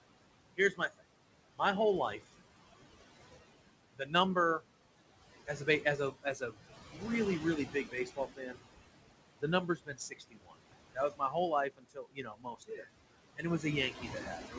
Here's my thing my whole life, the number as a as a as a really really big baseball fan, the number's been 61. That was my whole life until, you know, most yeah. of it. And it was a Yankee that had it. It was